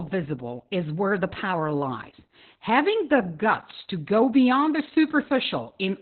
visible is where the power lies. Having the guts to go beyond the superficial in